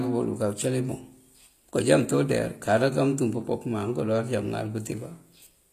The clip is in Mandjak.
bul kacëli puŋ. Mënko já mënte udeyar káaţ këká mëntum pëpok má mënko dooţ já mëŋal pëtíb bá.